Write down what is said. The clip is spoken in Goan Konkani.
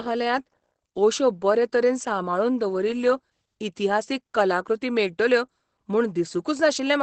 संग्रहालयांत अश्यो बरे तरेन सांबाळून दवरिल्ल्यो इतिहासीक कलाकृती मेळटल्यो म्हूण दिसूंकच नाशिल्लें